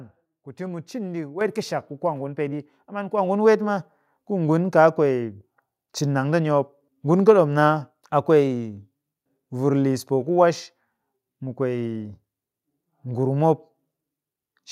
ku ti mu cin ɗi weet kɨshak ku kwaangun peeɗi, a man kwaangun weet ma ku ngun kaa kwee cin nang ndeni mop, ngun kɨ ɗom naa a kwee vur liis poo ku washmu kwee ngurum mop